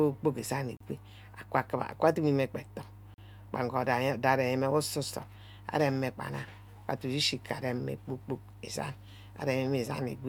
kpor-kpork îsan igo. aka kuba. aka dibime atock-tuck. bangha nge aremina ke osu-sor arem mma gba nne. du-du ishi du-du arem mme kpor-kpork ísan. aremi mme îsan igo